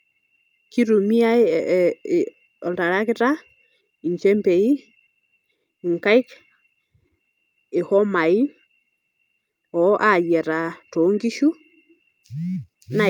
Kitumiai ee oltarakita, nchembei nkaik ,ihomai ayiataa tonkishu